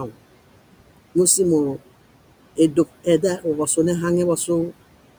Mósimo édoṗ edaeġuḃosu nahaŋeḃosu